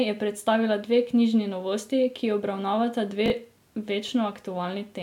je predstavila dve knjižni novosti, ki obravnavata dve večno aktualni